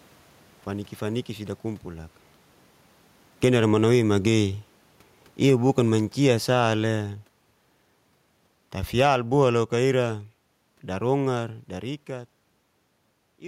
faniki-faniki si dakummpul laka'kenara namau nawei magei iabukan manci sa le tafial bua loka ira darongar darikat